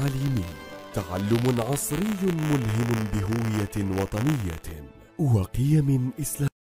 التعليمي تعلم عصري ملهم بهوية وطنية وقيم إسلامية